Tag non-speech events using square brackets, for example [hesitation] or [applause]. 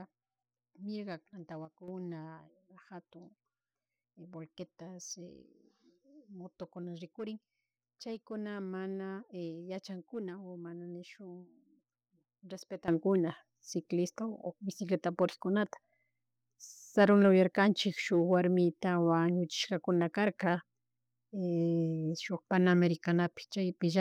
mirga antawakuna jatun volquetas [hesitation] motokuna rikurin chaykuna mana [hesitation] yachankunao mana nishun respetankuna cicllista o bicicleta purikkunata. Sarunla uyarkanchik shuk warmita wañuchishkakunakarka y shuk panamerikanapi chaypi